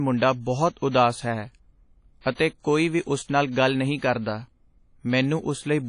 ਮੁੰਡਾ ਬਹੁਤ ਉਦਾਸ ਹੈ ਅਤੇ ਕੋਈ ਵੀ ਉਸ ਨਾਲ ਗੱਲ ਨਹੀਂ ਕਰਦਾ। ਮੈਨੂੰ ਉਸ ਲਈ